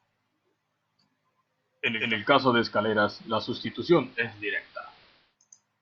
En el caso de escaleras la sustitución es directa.